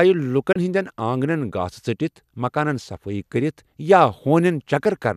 لٗكن ہٕنٛدٮ۪ن آنگنن گھاسہٕ ژٔٹِتھ، مكانن صفٲیی كٔرِتھ، یا ہونٮ۪ن چكر